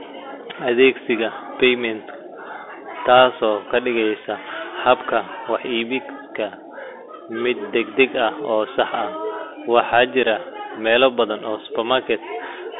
adeegsiga supermarkets, taasoo ka dhigaysa habka wax iibsiga mid degdeg ah oo sax ah. Waxaa jira meelo badan oo supermarkets